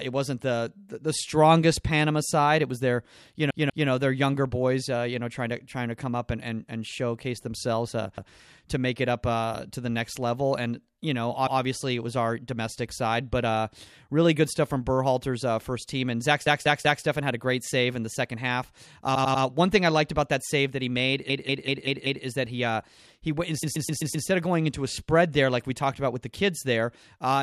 it wasn't the, the, the strongest Panama side. It was their you know their younger boys, uh, you know, trying to trying to come up and and, and showcase themselves uh, to make it up uh, to the next level. And you know, obviously it was our domestic side, but uh, really good stuff from Berhalter's uh, first team. And Zach Steffen had a great save in the second half. Uh, one thing I liked about that save that he made is that he uh, he w- instead of going into a spread there like we talked about with the kids there, uh,